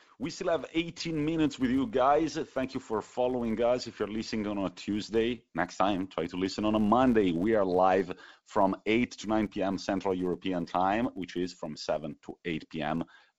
We still have 18 minutes with you guys. Thank you for following us. If you're listening on a Tuesday, next time, try to listen on a Monday. We are live from 8 to 9 p.m. Central European time, which is from 7 to 8 p.m.